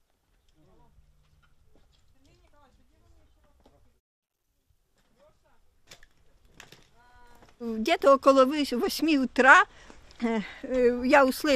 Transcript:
Е, Где-то около 8 утра я услышала